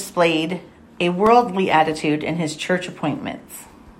displayed a worldly attitude in his church appointments.